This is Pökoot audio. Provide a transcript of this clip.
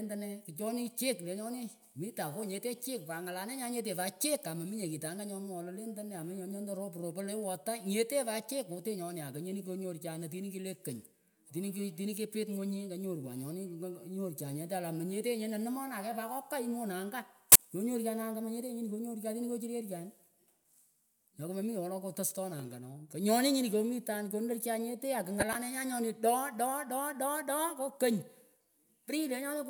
lendaneh kchonich chik lenyonih mitan nguh nyeteh chikpat ngalanenyan nyeteh pat chik aamaminyeh kitangah nyoh mwoah lah lendeneh nyoh ropropan la ewoh atah nyeteh pat yeh kutin nyonih akanyil nyuh konyorchan tinih kileh kany tinih tinih kipit ngunyih anyorwan yonin meka anyorchan nyonih alah menyetteh nyonah hamonah key kookay monangah kyonyorcha angak menyetee nyini kinyorchah tinih kyochir chan nyo kamaminyeh woloh kotastonah angah noh kanyonih nyinah komitan konar chan nyeteh aku ngula lenyan nyoni doh doh doh doh doh doh doh ngoh kany free lenyonih